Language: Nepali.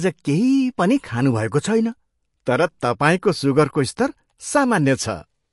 केही पनि खानु भएको छैन तर तपाईँको सुगरको स्तर सामान्य छ!